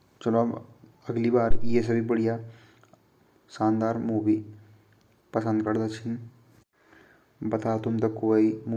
इन लगी जन मेरा घरे बात वोली मेरा घर मा भी इनि छिन बहु ची भाई ची बन्द छिन सब छिन अर जब द्वी मिया-बीवी मा बात अछि वोन्दि ता घर भी ठीक रन ता बच्चा भी अगर क्वे बटकीया वोला उ भी अपरा घोर वापिस लौटी ते ए जांदा यानि बात छिन पिक्चरान हामु ते भोत कुछ सीखे जनि अर